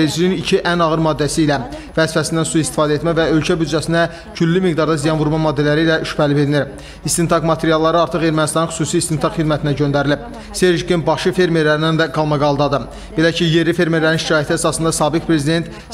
qanunvericiliyin iki ən ağır maddəsi ilə vəzifəsindən sui-istifadə etmə və ölkə büdcəsinə külli miqdarda ziyan vurma maddələri ilə şübhəli bilinir. İstintaq materialları artıq Ermənistanın xüsusi istintaq xidmətinə göndərilib. Serjkin başı fermerlərlə də qalmaqaldadır. Belə ki, yerli fermerlərin şikayəti əsasında sabiq prezident